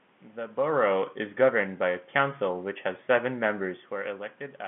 The Borough is governed by a council which has seven members who are elected-at-large.